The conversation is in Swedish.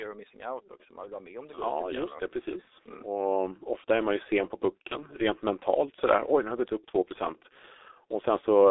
of missing out också, man vill vara med om det går ja, upp Ja just det, precis. Mm. Och ofta är man ju sen på pucken rent mentalt sådär, mm. oj nu har det gått upp 2 och sen så,